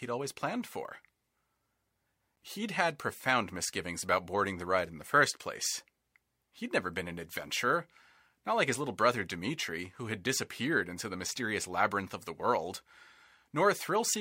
he'd always planned for. He'd had profound misgivings about boarding the ride in the first place. He'd never been an adventurer, not like his little brother Dmitri, who had disappeared into the mysterious labyrinth of the world, nor a thrill seeker